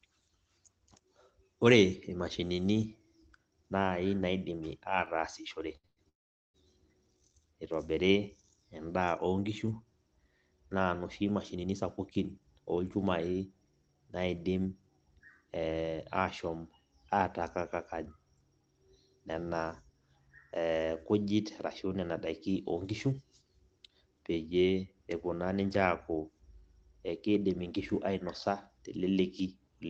Ore imashinini nai naidimi ataasishore itobiri endaa onkishu, naa noshi mashinini sapukin olchumai naidim ashom atakakany, nena kujit arashu nena daikin onkishu, peyie epuo naa ninche aku ekidim inkishu ainosa teleleki